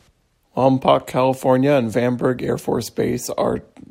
Lompoc, California and Vandenberg Air Force Base are